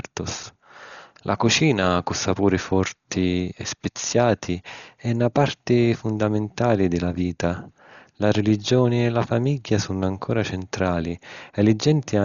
Muertos. La cucina, cu sapuri forti e speziati, è na parti fondamentali di la vita. La religioni e la famiggha sunnu ancora centrali, e li genti